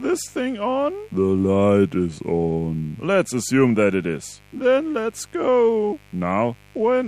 this thing on? The light is on. Let's assume that it is. Then let's go. Now? When